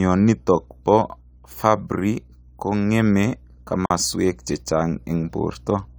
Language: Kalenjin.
Mionitok poo Fabry kongemee komasweek chechang eng portoo